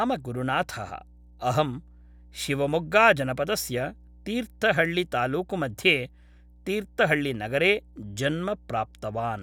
नाम गुरुनाथः, अहं शिवमोग्गाजनपदस्य तीर्थहल्लितालूकुमध्ये तीर्थहल्लिनगरे जन्म प्राप्तवान्